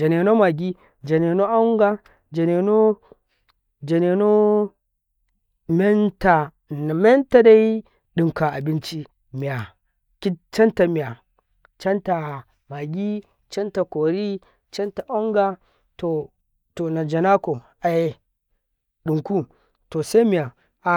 janena magi ja nena onga janena janeno janeno men ta mentadai dinki abinci miya canta miya cantta magi cantta kori cantta onga to to naja nako aye dunkum to semiya